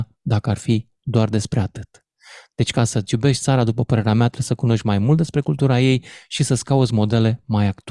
dacă ar fi doar despre atât. Deci ca să-ți iubești țara, după părerea mea, trebuie să cunoști mai mult despre cultura ei și să-ți cauți modele mai